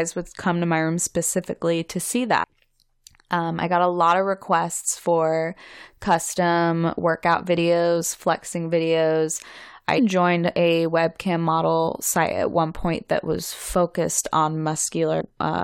would come to my room specifically to see that. Um, I got a lot of requests for custom workout videos, flexing videos. I joined a webcam model site at one point that was focused on muscular, uh,